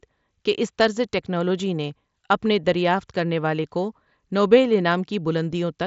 کے اس طــرز ٹکنالوجی نے اپنے دریافت کرنے والے کو نوبل انعام کی بلندیوں